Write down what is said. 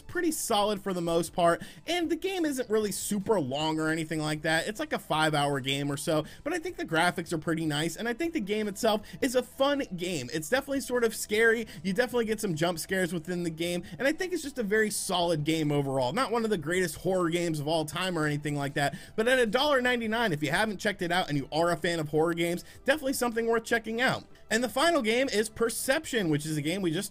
pretty solid for the most part, and the game isn't really super long or anything like that. It's like a five hour game or so, but I think the graphics are pretty nice, and I think the game itself is a fun game. It's definitely sort of scary. You definitely get some jump scares within the game, and I think it's just a very solid game overall overall. Not one of the greatest horror games of all time or anything like that, but at $1.99, if you haven't checked it out and you are a fan of horror games, definitely something worth checking out. And the final game is Perception, which is a game we just